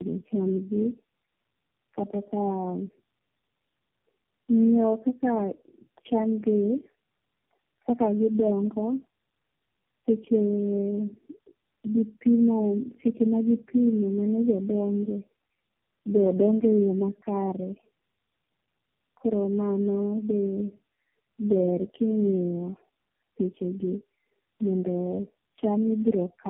e chamgi. Kata ka ng'iyo kaka cham dhi, kaka gidongo, seche gipimo, seche magipimo ma onego odonge. Be odonge yo makare. Koro mano be ber king'iyo sechegi, mondo cham ma ibiro ka,